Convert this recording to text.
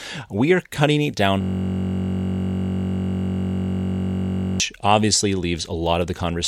we are cutting it down which obviously leaves a lot of the